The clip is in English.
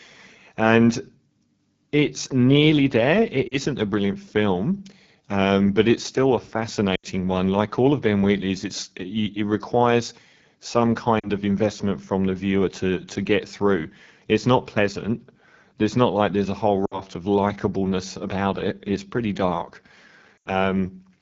And it's nearly there. It isn't a brilliant film, um, but it's still a fascinating one. Like all of Ben Wheatley's, it's, it, it requires some kind of investment from the viewer to, to get through. It's not pleasant, it's not like there's a whole raft of likableness about it. It's pretty dark. Um,